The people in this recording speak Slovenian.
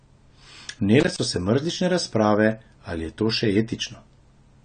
Vnele so se mrzlične razprave, ali je to še etično ...